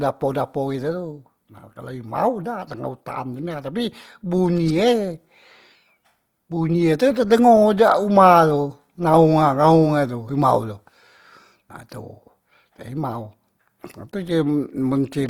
dapo- dapo kite tu, nah kalo imau dak tengah utan tu nia, tapi bunyi e bunyi e tu tedengo jak uma tu ngau nga ngaung e tu imau tu, nah tu imau na tu ci men